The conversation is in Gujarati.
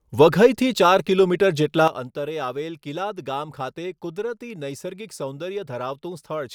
વઘઇથી ચાર કિલોમીટર જેટલા અંતરે આવેલ કીલાદ ગામ ખાતે કુદરતી નૈસર્ગિક સૌંદર્ય ધરાવતું સ્થળ